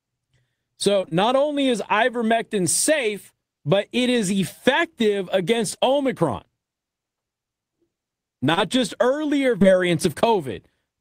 So not only is ivermectin safe, but it is effective against Omicron. Not just earlier variants of COVID,